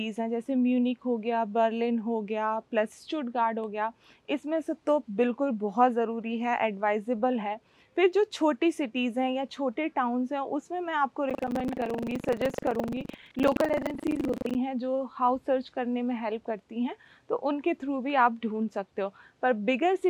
हैं जैसे म्यूनिक हो गया बर्लिन हो गया प्लस चुटगार्ड हो गया इसमें से तो बिल्कुल बहुत ज़रूरी है एडवाइजेबल है फिर जो छोटी सिटीज़ हैं या छोटे टाउन्स हैं उसमें मैं आपको रिकमेंड करूँगी सजेस्ट करूँगी लोकल एजेंसीज़ होती हैं जो हाउस सर्च करने में हेल्प करती हैं तो उनके थ्रू भी आप ढूंढ सकते हो पर बिगर